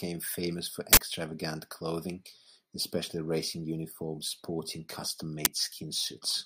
famous for extravagant clothing, especially racing uniforms, sporting custom-made skin suits.